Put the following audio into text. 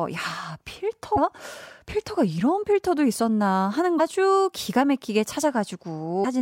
야, 필터가 필터가 이런 필터도 있었나 하는 아주 기가 막히게 찾아가지고 사진을